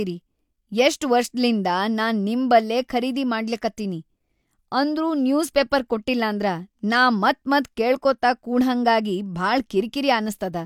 ಎಷ್ಟ ವರ್ಷದ್ಲಿಂದ ನಾ ನಿಮ್‌ ಬಲ್ಲೇ ಖರೀದಿ ಮಾಡ್ಲಿಕತ್ತೀನಿ, ಅಂದ್ರೂ ನ್ಯೂಸ್‌ ಪೇಪರ್‌ ಕೊಟ್ಟಿಲ್ಲಾಂದ್ರ ನಾ ಮತ್‌ ಮತ್ ಕೇಳ್ಕೋತ ಕೂಡಹಂಗಾಗಿ ಭಾಳ ಕಿರಿಕಿರಿ ಅನಸ್ತದ.